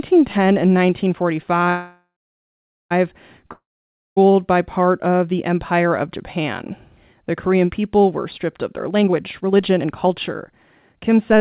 1910 and 1945, ruled by part of the Empire of Japan. The Korean people were stripped of their language, religion, and culture. Kim says